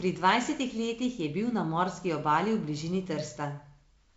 Pri dvajsetih letih je bil na morski obali v bližini Trsta.